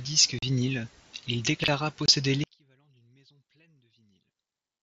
disques vinyles, il déclara posséder l'équivalent d'une maison pleine de vinyles.